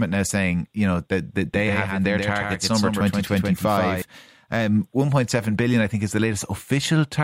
now saying, you know, that, that they have in their target summer 2025. Um, 1.7 billion, I think, is the latest official